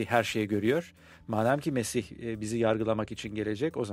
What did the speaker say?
her şeyi görüyor, madem ki Mesih e, bizi yargılamak için gelecek o zaman